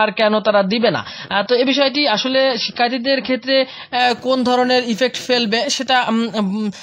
কেন তারা দিবে না তো এ বিষয়টি আসলে শিক্ষার্থীদের ক্ষেত্রে কোন ধরনের ইফেক্ট ফেলবে সেটা